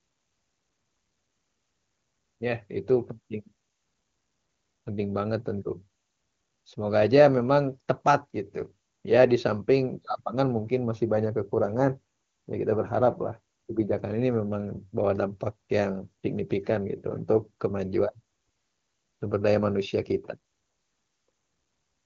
Ya, itu penting penting banget tentu. Semoga aja memang tepat gitu. Ya, di samping lapangan mungkin masih banyak kekurangan, ya kita berharap lah kebijakan ini memang bawa dampak yang signifikan gitu untuk kemajuan sumber daya manusia kita.